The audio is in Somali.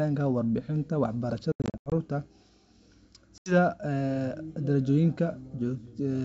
warbixinnada waxbarashada ee carruurtooda, sida darajooyinka,